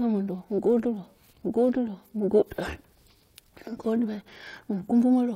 mondo, mi godiro, mu godiro, mu godiro, an godimai, mɨn kammaro